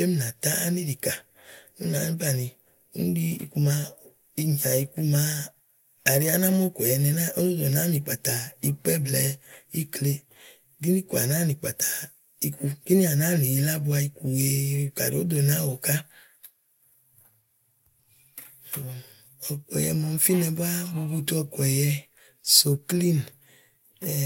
plémú nà zá ániɖìkà, ú nàá banìi, Úní ɖi iku màa iku màa kàɖi à ná mu ɔ̀kùɛ̀yɛ ɛ́nɛ̀ɛ ó nó dò nàáa mi kpàtà akpɛ́ blɛ̀ɛ ikle, kíni kò à nàa nì kpàtà iku, kíni à nàáa nì yila ábua iku wèe kàɖi òó do nàáa wò ká. ɔ̀kùɛ̀ yɛ màa ɔmi fínɛ búáá, bubutu ɔ̀kùɛ̀yɛ, sòkíìm,